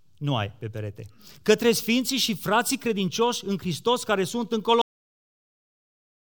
nu ai pe perete. Către sfinții și frații credincioși în Hristos care sunt în Colose.